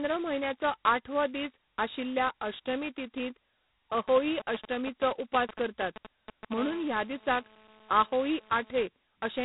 चंद्र म्हयन्याचो आठवो दीस आशिल्ल्या अष्टमी तिथिंत अहोई अष्टमीचो उपास करतात म्हणून ह्या दिसाक आहोई आठे अशेंय